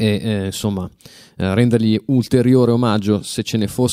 e eh, insomma eh, rendergli ulteriore omaggio se ce ne fosse